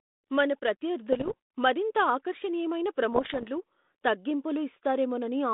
మన ప్రత్యర్ధులు మరింత ఆకర్షణీయమైన ప్రమోషన్లు, తగ్గింపులు ఇస్తారేమోనని